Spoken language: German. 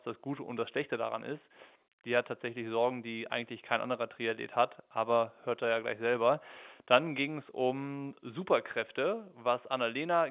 das Gute und das Schlechte daran ist. Die hat tatsächlich Sorgen, die eigentlich kein anderer Triathlet hat, aber hört er ja gleich selber. Dann ging es um Superkräfte, was Annalena